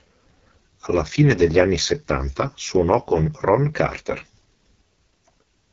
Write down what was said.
Alla fine degli anni settanta suonò con Ron Carter.